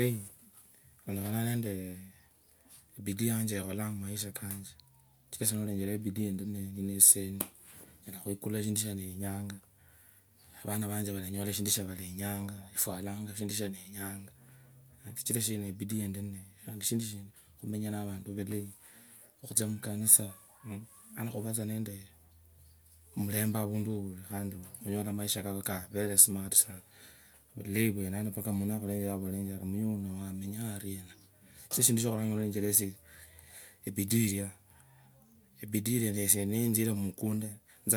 vulayi khulondakhano nendeee ebidi yekholanga numaisha kanje kachire esie nolenjera ebidi yendi ninayo nitatsisendi enyala khukuria eshundu shanenyanga avana vanje valanyola shindu shavalenyanga efwalanga eshindu shanenyanga kachira ebidi yendi ninayo alafu shindu shinti khumanye vantu vulayi khutsie mukanisa yani khuvetsa nende omulembe avundu wori khandi olanyola maisha kako kavese smart sana vulayi rwene mpaka omuntu nakhurechera avulenje ari muya wuna amenyanga ariena niunechera esie ebidi ilia ebidi ilia esie netsire mukunda etsitsanga